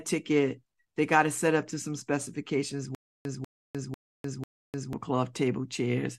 ticket, they got it set up to some specifications, tablecloth table chairs